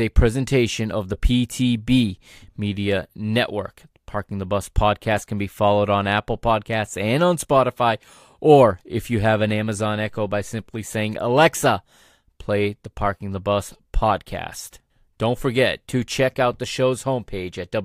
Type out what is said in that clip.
a presentation of the PTB Media Network. Parking the Bus podcast can be followed on Apple Podcasts and on Spotify, or if you have an Amazon Echo, by simply saying, Alexa, play the Parking the Bus podcast. Don't forget to check out the show's homepage at